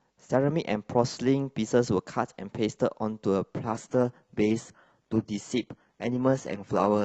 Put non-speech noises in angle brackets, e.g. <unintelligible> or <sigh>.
ceramic and porcelain pieces were cut and pasted onto a plaster base to <unintelligible> animals and flowers